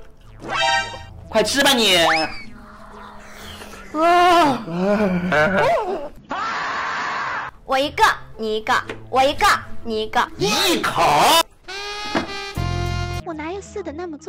吃吧你！我一个，你一个，我一个，你一个，一口。我哪有似的那么做